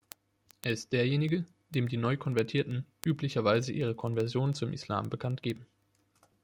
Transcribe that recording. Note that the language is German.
Er ist derjenige, dem die neu Konvertierten üblicherweise ihre Konversion zum Islam bekanntgeben.